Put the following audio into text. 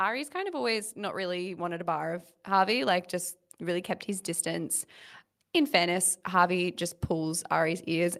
Ari's kind of always not really wanted a bar of Harvey, like just really kept his distance. In fairness, Harvey just pulls Ari's ears and